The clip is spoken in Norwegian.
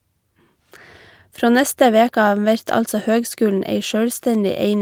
Frå neste veke av vert altså høgskulen ei sjølvstendig